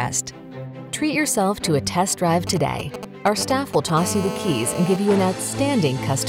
rest. Treat yourself to a test drive today. Our staff will toss you the keys and give you an outstanding customer